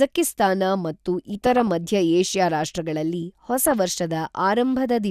Kazakhstan ಮತ್ತು ಇತರ ಮಧ್ಯ ಏಷ್ಯಾ ರಾಷ್ಟ್ರಗಳಲ್ಲಿ ಹೊಸ ವರ್ಷದ ಆರಂಭದ